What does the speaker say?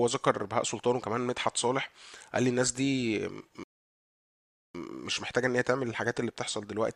ذكر بهاء سلطان وكمان مدحت صالح قال لي الناس دي م- مش محتاجه ان هي تعمل الحاجات اللي بتحصل دلوقتي